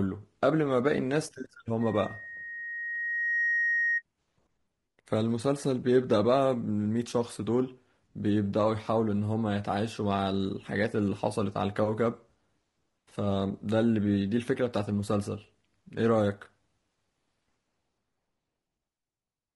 كله قبل ما باقي الناس تنزل هما بقى فالمسلسل بيبدأ بقى من المية شخص دول بيبدأوا يحاولوا إن هما يتعايشوا مع الحاجات اللي حصلت على الكوكب فده اللي بي... دي الفكرة بتاعت المسلسل إيه رأيك؟